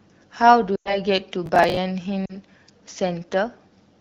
how do get to Bayanihan Centre